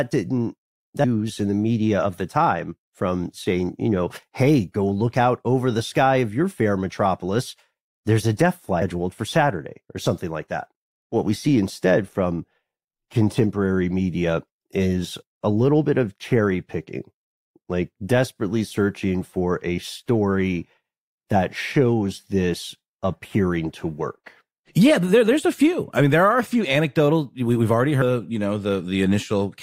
didn't that news and the media of the time from saying, you know, hey, go look out over the sky of your fair metropolis. There's a death flight scheduled for Saturday or something like that. What we see instead from contemporary media is a little bit of cherry picking, like desperately searching for a story that shows this appearing to work yeah, there, there's a few. I mean, there are a few anecdotal. We, have already heard the, you know, the the initial